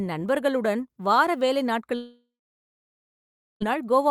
என் நண்பர்களுடன், வார வேலை நாட்களிலேயே, நாள் கோவா